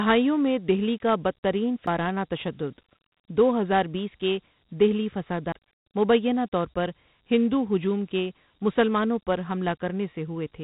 دہائیوں میں دہلی کا بدترین وارانہ تشدد، دو ہزار بیس کے دہلی فسادات، بنیادی طور پر ہندو ہجوم کے مسلمانوں پر حملہ کرنے سے ہوئے تھے۔